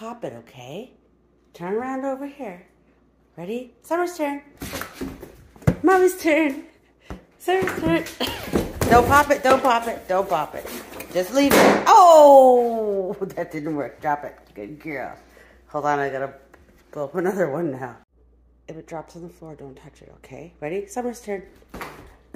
pop it, okay? Turn around over here. Ready? Summer's turn. Mommy's turn. Summer's turn. don't pop it, don't pop it, don't pop it. Just leave it. Oh, that didn't work. Drop it. Good girl. Hold on, I gotta blow up another one now. If it drops on the floor, don't touch it, okay? Ready? Summer's turn.